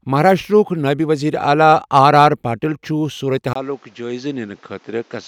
مہاراشٹرٛاہُک نٲیِب ؤزیٖرِ اعلیٰ آر آر پاٹِل چُھ صوٗرت حالُک جٲیزٕ نِنہِ خٲطرٕ